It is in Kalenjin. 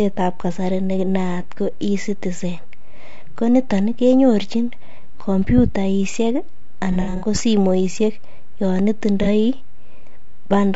ab kasari ne naat ko E-Citizen ko noto kinyorchin kompyutaishek anan ko simoishek yon itindoi bundles